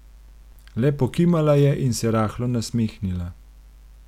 Le pokimala je in se rahlo nasmehnila.